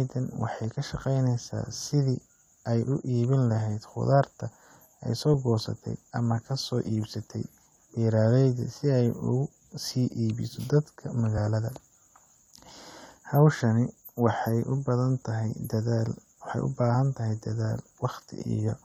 waxay ka shaqaynaysaa sidii ay u iibin lahayd khudaarta ay soo goostay ama ka soo iibsatay beeraleyda si ay ugu sii iibiso dadka magaalada. Hawshaasi waxay u baahan tahay dadaal, waqti, iyo